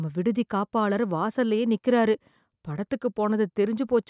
விடுதி காப்பாளர் வாசல்லயே நிக்குறாரு , படத்துக்கு போனது தெரிஞ்சு போச்சா?